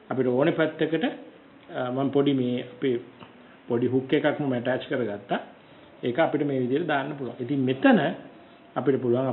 අපිට ඕනේ පැත්තකට මම පොඩි මේ අපේ පොඩි හුක් එකක් මම ඇටච් කරගත්තා. ඒක අපිට මේ විදිහට දාන්න පුළුවන්. ඉතින් මෙතන අපිට පුළුවන්